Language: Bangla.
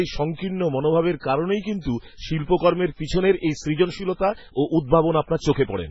এই সংকীর্ণ মনোভাবের কারণেই কিন্তু শিল্পকর্মের পিছনের এই সৃজনশীলতা ও উদ্ভাবন আপনার চোখে পড়ে